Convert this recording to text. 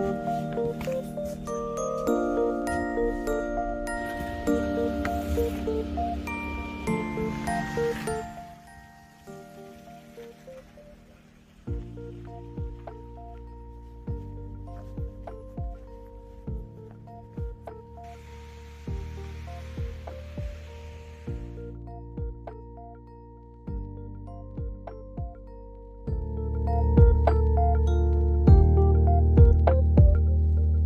Thank you.